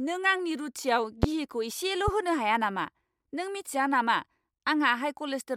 नों आंनि रुथियाव गिहिखौ इसेल' होनो हाया नामा? नों मिथिया नामा आंहा हाइ कलेस्ट्रल